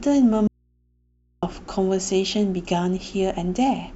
little murmurs of conversation began here and there